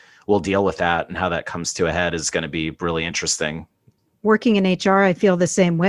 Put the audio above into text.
will deal with that and how that comes to a head is going to be really interesting working in hr i feel the same